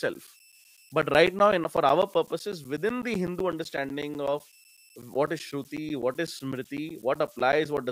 itself. But right now, in, for our purposes, within the Hindu understanding of what is Shruti, what is Smriti, what applies, what does